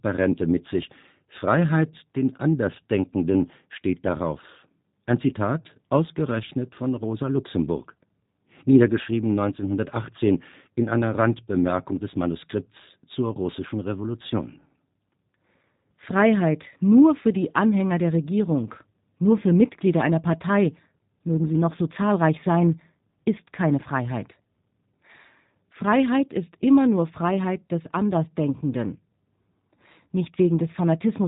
Transparente mit sich. Freiheit den Andersdenkenden steht darauf. Ein Zitat, ausgerechnet von Rosa Luxemburg. Niedergeschrieben 1918 in einer Randbemerkung des Manuskripts zur russischen Revolution. Freiheit nur für die Anhänger der Regierung, nur für Mitglieder einer Partei, mögen sie noch so zahlreich sein, ist keine Freiheit. Freiheit ist immer nur Freiheit des Andersdenkenden. Nicht wegen des Fanatismus